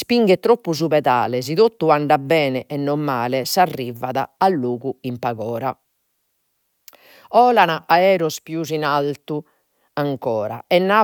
s'ispinghet troppu su pedale, si totu andat bene e no male, si arrivat a logu in pag'ora. 'Olan aereos pius in altu ancora e naves